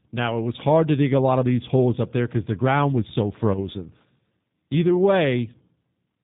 Now it was hard to dig a lot of these holes up there because the ground was so frozen. Either way,